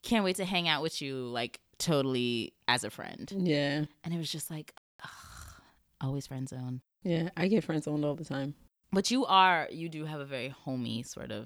Can't wait to hang out with you, like, totally as a friend. Yeah. And it was just like, ugh, Always friend zone. Yeah. I get friend zoned all the time. But you are, you do have a very homey sort